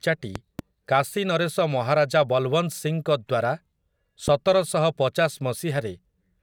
ଢାଞ୍ଚାଟି କାଶୀ ନରେଶ ମହାରାଜା ବଲୱନ୍ତ ସିଂଙ୍କ ଦ୍ୱାରା ସତରଶହ ପଚାଶ ମସିହାରେ